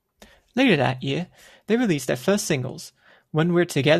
Later that year they released their first singles, "When We're Together"